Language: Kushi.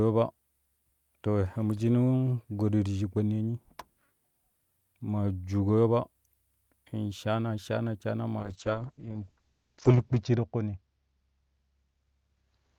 yoba to ya mo shinuu godu ti shik kpani yenni maa juugo yoba in shana shan shan ma sha ful kpicci ti kuuni